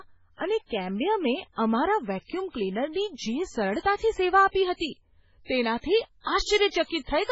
અને કેમ્બિયમે અમારા વેક્યૂમ ક્લીનરની જે સરળતાથી સેવા આપી હતી તેનાથી આશ્ચર્યચકિત થઈ